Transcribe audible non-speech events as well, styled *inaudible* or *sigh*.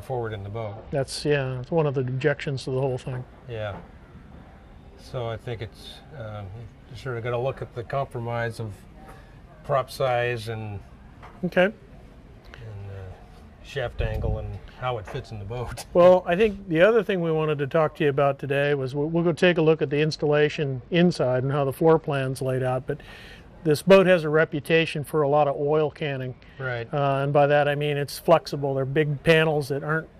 forward in the boat. That's yeah, it's one of the objections to the whole thing. Yeah. So I think it's um, you sort of got to look at the compromise of prop size and okay and uh, shaft angle and how it fits in the boat. *laughs* Well, I think the other thing we wanted to talk to you about today was we'll, we'll go take a look at the installation inside and how the floor plan's laid out, but. This boat has a reputation for a lot of oil canning. Right. Uh, and by that I mean it's flexible. They're big panels that aren't